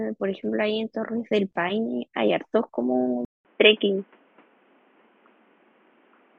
por ejemplo, ahí en Torres del Paine hay hartos como trekking.